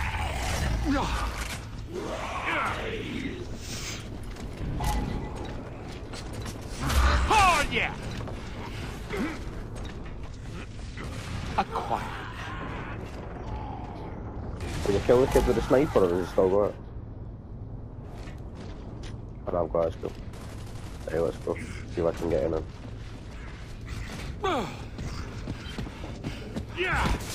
acquired. Did you kill the kid with a sniper or is it still got it? And I've got go. Hey, let's go. See if I can get in him. Yeah!